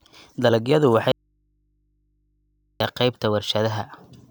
Dalagyadu waxay ee qaybta warshadaha.